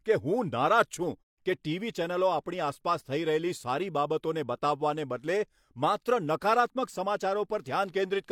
કે, હું નારાજ છું કે ટીવી ચેનલો આપણી આસપાસ થઈ રહેલી સારી બાબતોને બતાવવાને બદલે માત્ર નકારાત્મક સમાચારો પર ધ્યાન કેન્દ્રિત